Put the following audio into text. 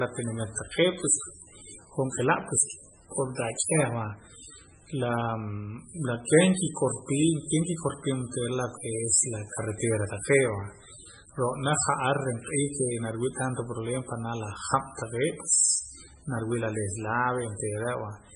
la tinimit taqee' pues hoj nqila' pues koon raa k'eh va la laa keh nkikorpii keh nkikorpii onteera lo ke es la carretera taqee' va ro'na ja'ar q'iij ke nariwii' tanto problema panaa' la hab' taqee' pues nariwii' la deslave y onteera are' va